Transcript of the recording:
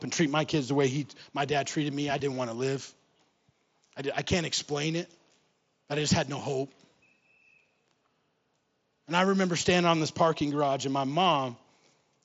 and treat my kids the way he, my dad treated me, I didn't want to live. I, did, I can't explain it, but I just had no hope. And I remember standing on this parking garage, and my mom,